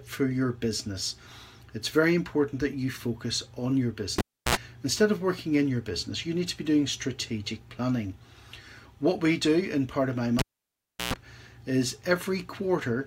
for your business. It's very important that you focus on your business. Instead of working in your business, you need to be doing strategic planning. What we do in part of my is every quarter